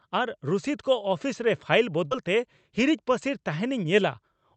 ᱟᱨ ᱨᱚᱥᱤᱫ ᱠᱚ ᱟᱯᱷᱤᱥ ᱨᱮ ᱯᱷᱟᱭᱤᱞ ᱵᱚᱫᱚᱞᱛᱮ ᱦᱤᱨᱤᱡᱼᱯᱟᱹᱥᱤᱨ ᱛᱟᱦᱮᱱᱤᱧ ᱧᱮᱞᱟ